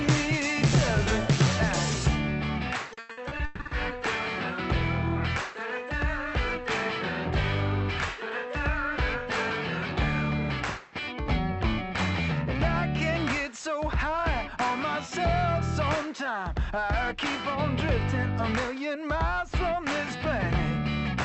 time. I keep on drifting a million miles from this planet.